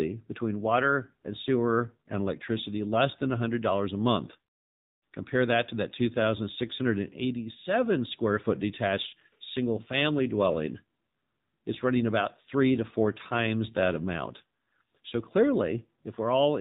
between water and sewer and electricity less than $100 a month. Compare that to that 2,687 square foot detached single family dwelling. It's running about three to four times that amount. So clearly, if we're all